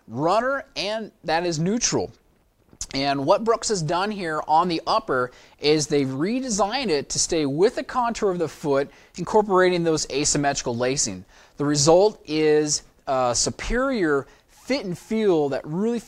runner and that is neutral. And what Brooks has done here on the upper is they've redesigned it to stay with the contour of the foot, incorporating those asymmetrical lacing. The result is a superior fit and feel that really